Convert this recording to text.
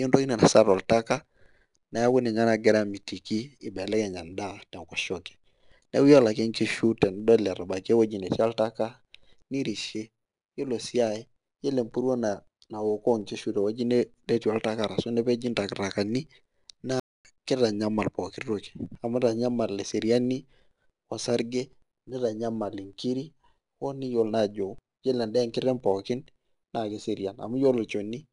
entoki nainosa toltaka, neeku ninyd nagira amitiki. ibelekeny edaa te nkoshoke. neeku iyiolo ake, nkishu tenidol etabaikitia entoki netii oltaka. nirishie, iyiolo sii aae. iyiolo empuruo naokoo inkishu te wueji netii oltaka ashu te wueji nepeji ntakitakani, naa kitanyamal eseriani, osarge, nitanyamal inkiri, hoo niyiolou naa ajo iyiolo edaa enkiteng' pookin naa keserian amu iyiolo olchoni.